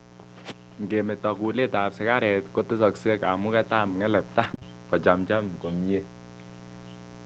ngemeto kulet ab sigaret kotesaksei kamuget ab ngelepta ko chamjam komyee